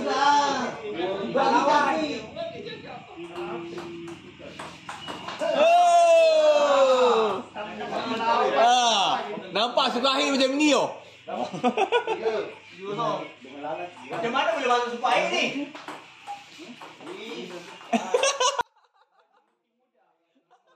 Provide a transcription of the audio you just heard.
Oh. Nampak suka akhir macam ni oh. Macam mana boleh masuk suka akhir ni?